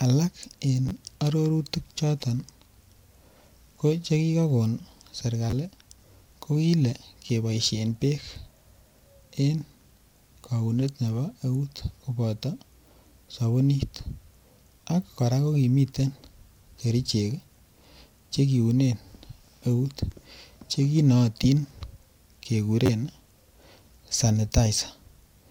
alak eng arorutik choton ko cheki kakon serikali kokole